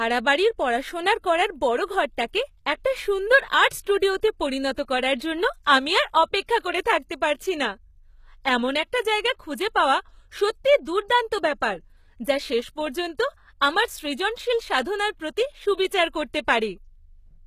ভাড়া বাড়ির পড়াশোনার করার বড় ঘরটাকে একটা সুন্দর আর্ট স্টুডিওতে পরিণত করার জন্য আমি আর অপেক্ষা করে থাকতে পারছি না! এমন একটা জায়গা খুঁজে পাওয়া সত্যিই দুর্দান্ত ব্যাপার যা শেষ পর্যন্ত আমার সৃজনশীল সাধনার প্রতি সুবিচার করতে পারে।